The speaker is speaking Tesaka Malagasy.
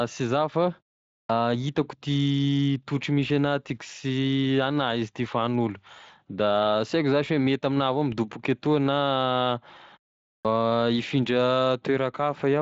sy za fa hitako ty totry misy agnah ty, ko sy agnah izy ty fa agn'olo, da sy aiko zash hoe mety amignah avao midoboky atoy na hifindra toeran-kafa iaho.